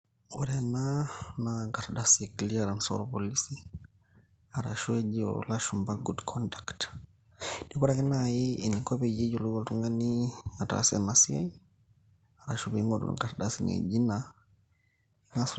ore ena naa enkardasi clearance oo ilpolisi ashu ejo ilashumba good contact, ore ake naaji teneyielou oltung'ani atasa ena siai keng'as ake